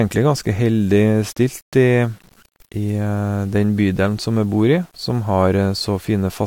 egentlig ganske heldig stilt i i den bydelen som jeg bor i, som har så fine